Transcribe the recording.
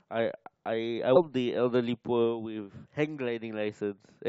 I I I help the elderly poor with hand gliding licences